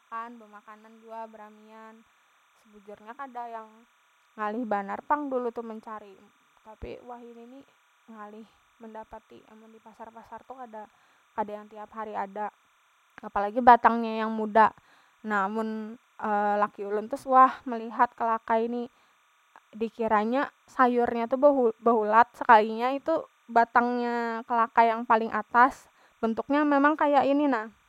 bemakanan jua beramian sebujurnya kada yang ngalih banar pang dulu tu mencari, tapi wahini ni ngalih mendapati amun dipasar- pasar tu kada- kad yang tiap hari ada, apalagi batang nya yang muda na mun laki ulun tu suah melihat kalakai ni dikira nya sayurnya tu be- behulat sekalinya itu batangnya kalakai yang paling atas bentuknya memang kaya ini na